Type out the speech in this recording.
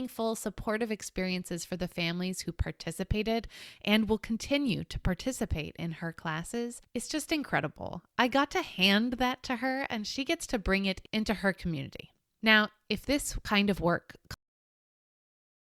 meaningful, supportive experiences for the families who participated and will continue to participate in her classes is just incredible. I got to hand that to her, and she gets to bring it into her community. Now, if this kind of work